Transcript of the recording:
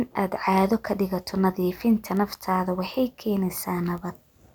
aad caado ka dhigato nadiifinta naftaada waxay keenaysaa nabad.